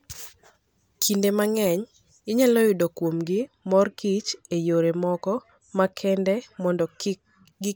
Kinde mang'eny, inyalo yud kuomgi mor kich e yore moko makende mondo kik